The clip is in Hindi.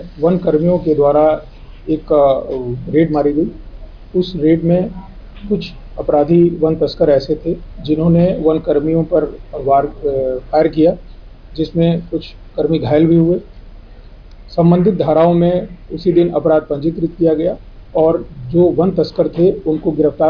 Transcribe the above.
वन कर्मियों के द्वारा एक रेड मारी गई उस रेड में कुछ अपराधी वन तस्कर ऐसे थे जिन्होंने वन कर्मियों पर वार फायर किया जिसमें कुछ कर्मी घायल भी हुए संबंधित धाराओं में उसी दिन अपराध पंजीकृत किया गया और जो वन तस्कर थे उनको गिरफ्तार